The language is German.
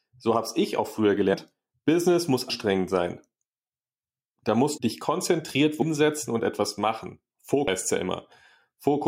so hab's ich auch früher gelernt, Business muss anstrengend sein. Da musst dich konzentriert wohin setzen und etwas machen. Fokus heißt ja immer. Fokus,